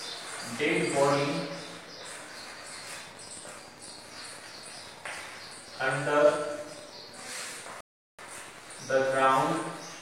dead body under the ground